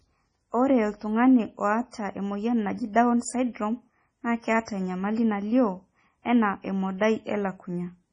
ore iltunganaa oata emoyian naaji Down syndrome na keeta enyamali nalio, ena emodai elukunya.